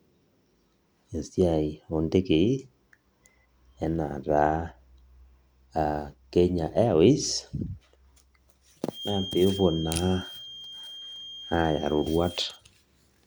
esiai ontekei, enaa taa Kenya Airways, na pepuo naa aya roruat